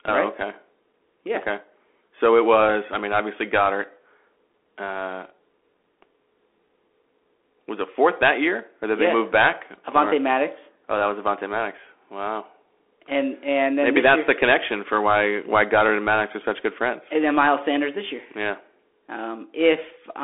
Oh, right? okay. Yeah. Okay. So it was. I mean, obviously Goedert. Uh, was it fourth that year, or did yeah. they move back? Avonte or? Maddox. Oh, that was Avonte Maddox. Wow. And and maybe that's year, the connection for why why Goedert and Maddox are such good friends. And then Miles Sanders this year. Yeah. Um, if